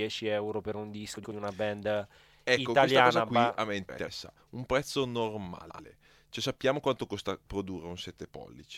10 euro per un disco di una band ecco, italiana. qui ba- a me interessa, un prezzo normale. Cioè sappiamo quanto costa produrre un 7 pollici.